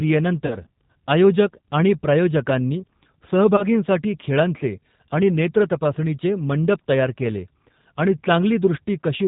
क्रियेनंतर, आयोजक आणि प्रायोजकांनी सहभागींसाठी खेळांचे आणि नेत्र तपासणीचे मंडप तयार केले आणि चांगली दृष्टी कशी